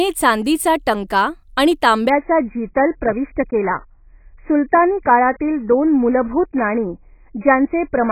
चांदीचा टंका आणि तांब्याचा जितल प्रविष्ट केला, सुलतानी काळातील दोन मूलभूत नाणी, ज्यांचे